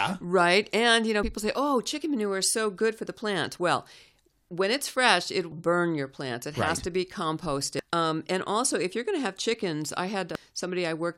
Yeah. Right. And, you know, people say, oh, chicken manure is so good for the plant. Well, when it's fresh, it burn your plants. It right. has to be composted. Um, and also, if you're going to have chickens, I had somebody I worked